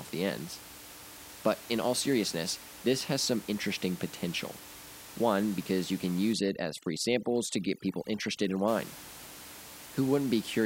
the ends. But in all seriousness, this has some interesting potential. One, because you can use it as free samples to get people interested in wine. Who wouldn't be curious